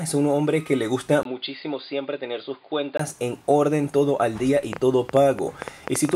es un hombre que le gusta muchísimo siempre tener sus cuentas en orden todo al día y todo pago. Y si tú